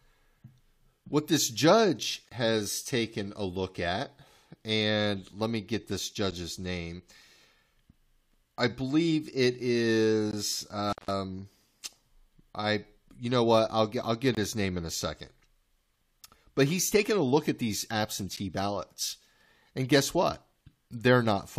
what this judge has taken a look at, and let me get this judge's name. I believe it is. Um, I you know what? I'll get I'll get his name in a second. But he's taken a look at these absentee ballots, and guess what? They're not